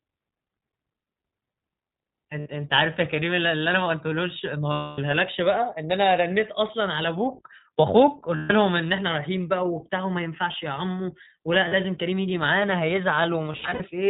انت انت عارف يا كريم اللي اللي انا ما قلتلوش ما قلتلهالكش بقى ان انا رنيت اصلا على ابوك واخوك قلت لهم ان احنا رايحين بقى وبتاع وما ينفعش يا عمو ولا لازم كريم يجي معانا هيزعل ومش عارف ايه